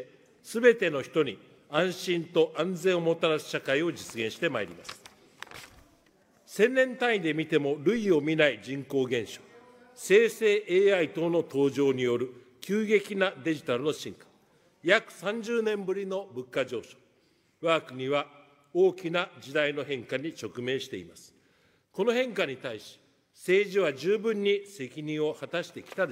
すべての人に安心と安全をもたらす社会を実現してまいります。千年単位で見ても類を見ない人口減少、生成 AI 等の登場による急激なデジタルの進化、約30年ぶりの物価上昇、我が国は大きな時代の変化に直面しています。この変化に対し、政治は十分に責任を果たしてきたで